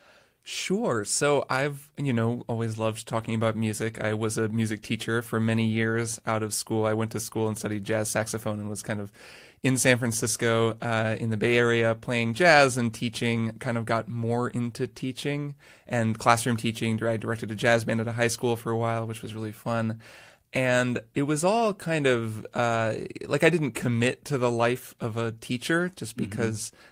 Sure. So I've, you know, always loved talking about music. I was a music teacher for many years out of school. I went to school and studied jazz saxophone and was kind of in San Francisco uh, in the Bay Area playing jazz and teaching, kind of got more into teaching and classroom teaching. I directed a jazz band at a high school for a while, which was really fun and it was all kind of uh, like I didn't commit to the life of a teacher just mm-hmm. because mm-hmm.